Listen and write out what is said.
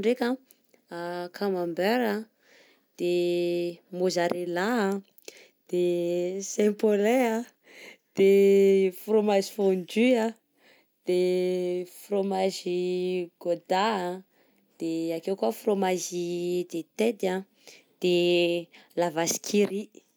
ndraika: camambert, mozzarela, de de saint paulin a, de frômazy fôndu a, de frômazy gôda, de ake koa frômazy de de tête a, de la vache qui rit.